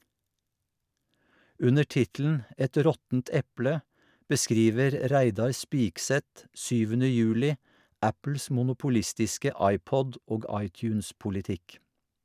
Under tittelen "Et råttent eple" beskriver Reidar Spigseth 7. juli Apples monopolistiske iPod- og iTunes-politikk.